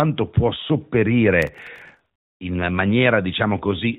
quanto può sopperire in maniera, diciamo così,